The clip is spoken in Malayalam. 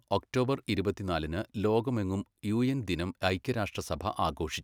ഒക്ടോബർ ഇരുപത്തിനാലിന് ലോകമെങ്ങും യുഎൻ ദിനം, ഐക്യരാഷ്ട്രസഭ ആഘോഷിച്ചു.